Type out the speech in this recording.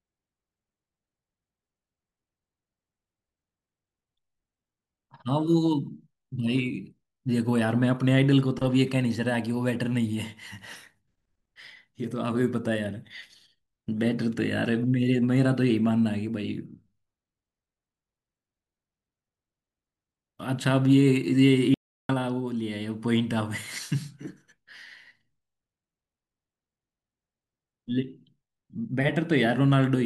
हाँ वो भाई देखो यार मैं अपने आइडल को तो अब ये कह नहीं सकता कि वो बेटर नहीं है ये तो आपको भी पता है यार बेटर तो यार मेरे मेरा तो यही मानना है कि भाई अच्छा अब ये ये वाला वो लिया है पॉइंट आप ले- बेटर तो यार रोनाल्डो ही